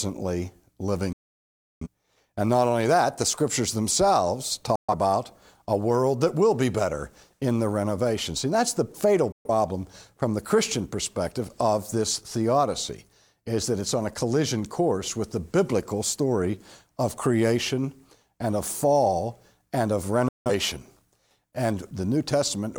presently living And not only that, the scriptures themselves talk about a world that will be better in the renovation. See, that's the fatal problem from the Christian perspective of this theodicy, is that it's on a collision course with the biblical story of creation and of fall and of renovation. And the New Testament